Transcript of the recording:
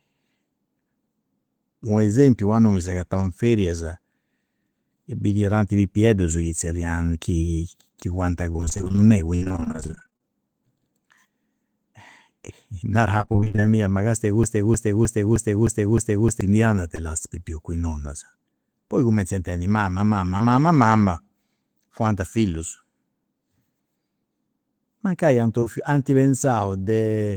u'esempiu, u' annu mi seu agatau in ferias e bidia tanti pipieddus chi zerriant chi fuant segundu mei cu is nonnas, narà a pobidda mia ma castia custus, si ndi andant e lassant is pipius cun i' nonnas. Poi cuminzu a intendi mama mama mama mama, fuant is fillus, mancai ant 'ofiu ant pentzau de